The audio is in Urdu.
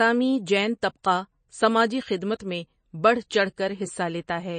آسامی جین طبقہ سماجی خدمت میں بڑھ چڑھ کر حصہ لیتا ہے۔